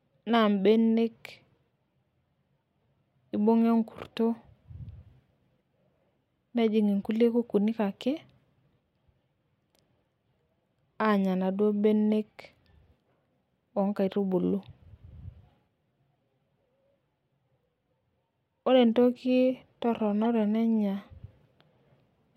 naa benek ibunga enkurti. nejing nkulie nkukunik ake, aanya inaduoo benek oonkaitubulu. ore entoki Torono tenenya